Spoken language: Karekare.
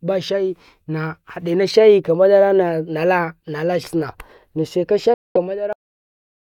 gishayi na hadena shayi kama ɗara nalasina haɗena shayi kama ɗara